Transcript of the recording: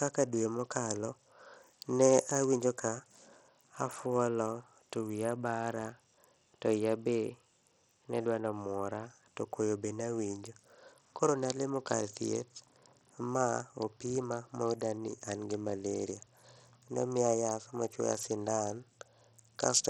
Kaka dwe mokalo, ne awinjo ka afuolo to wiya bara to iya be nedwa nomuora to koyo be nawinjo. Koro nalimo kar thieth, ma opima moyuda ni an gi Malaria. Nomiya yath mochuoya sindan, kasto